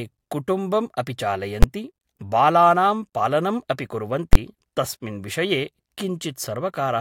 कुटुम्बम् अपि चालयन्ति बालानां पालनम् अपि कुर्वन्ति तस्मिन् विषये किञ्चित् सर्वकारः